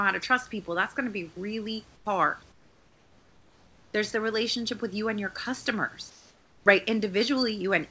how to trust people, that's going to be really hard. There's the relationship with you and your customers, right? Individually, you and